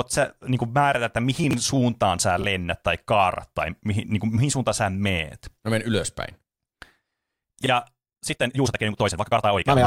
voit sä, niin kuin määrätä, että mihin suuntaan sä lennät tai kaarat tai mihin, niin kuin, mihin suuntaan sä meet. Mä menen ylöspäin. Ja sitten Juusa tekee jonkun toisen, vaikka kartaa oikein. Mä menen no,